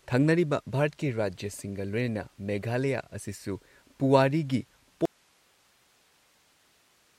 ꯊꯪꯅꯔꯤꯕ ꯚꯥꯔꯠꯀꯤ ꯔꯥꯖ꯭ꯌꯥꯁꯤꯡꯒ ꯂꯣꯏꯅꯅ ꯃꯦꯘꯥꯂꯌꯥ ꯑꯁꯤꯁꯨ ꯄꯨꯋꯥꯔꯤꯒꯤ ꯄꯨꯛꯅꯤꯡ